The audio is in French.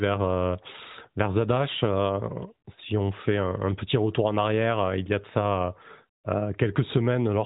vers, euh, vers Zadash, euh, si on fait un, petit retour en arrière, il y a de ça quelques semaines,